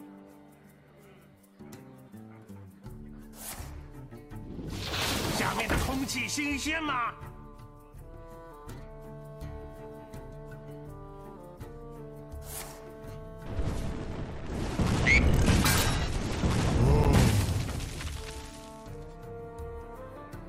空气新鲜吗？